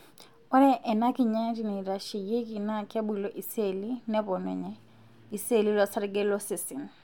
Ore ena kinyati naitasheyioki na kebulu iseli (neponunye)iseli losarge losesen.